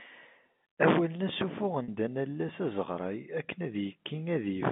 Awalen-a ssufuɣen-d anallas azeɣray akken ad yekki ad yefk